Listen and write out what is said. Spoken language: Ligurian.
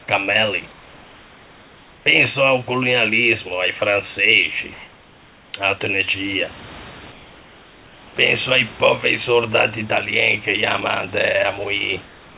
cammelli. Penso a-o colonialismo, a-i franseixi, a-a Tunexia. Penso a-i pövei sordatti italien che î an mandæ à moî